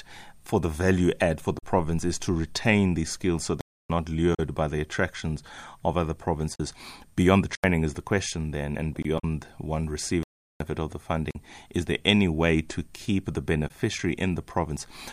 for the value add for the province is to retain these skills so that not lured by the attractions of other provinces. Beyond the training is the question then, and beyond one receiving benefit of the funding, is there any way to keep the beneficiary in the province?